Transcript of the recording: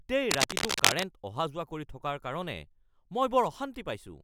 গোটেই ৰাতিটো কাৰেণ্ট অহা-যোৱা কৰি থকাৰ কাৰণে মই বৰ অশান্তি পাইছোঁ